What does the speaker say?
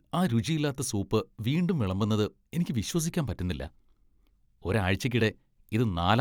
ആ രുചിയില്ലാത്ത സൂപ്പ് വീണ്ടും വിളമ്പുന്നത് എനിക്ക് വിശ്വസിക്കാൻ പറ്റുന്നില്ല. ഒരാഴ്ചയ്ക്കിടെ ഇത് നാലാം